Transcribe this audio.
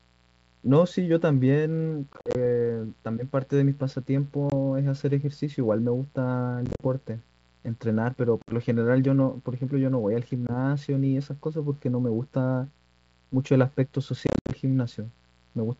no, sí, yo también, eh, también parte de mis pasatiempos es hacer ejercicio, igual me gusta el deporte, entrenar, pero por lo general yo no, por ejemplo, yo no voy al gimnasio ni esas cosas porque no me gusta mucho el aspecto social del gimnasio. Me gusta